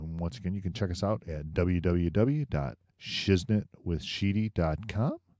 And once again, you can check us out at www.shiznitwithsheedy.com